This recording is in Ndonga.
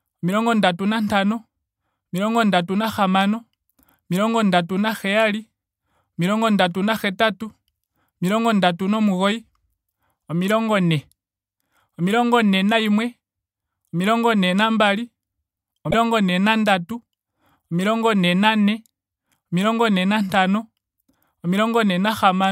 omilongo ndatu nantano. omilongo nahamano. omilongo ndatu na heyali. omilongo ndatu na hetatu. omilongo ndatu nomugoyi. omilongo ne. omilongo ne nayimwe. omilongo ne nambali. omilongo ne nandatu. omilongo ne nane. omilongo ne nantano. omilongo ne nahamano.